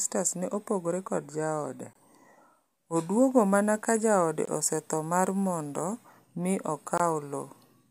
ne opogore kod jaode. Oduogo mana ka jaode osetho mar mondo mi okau lo.